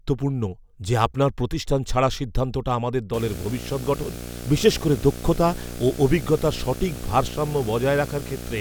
গুরুত্বপূর্ণ যে আপনার প্রতিষ্ঠান ছাড়ার সিদ্ধান্তটা আমাদের দলের ভবিষ্যৎ গঠন, বিশেষ করে দক্ষতা ও অভিজ্ঞতার সঠিক ভারসাম্য বজায় রাখার ক্ষেত্রে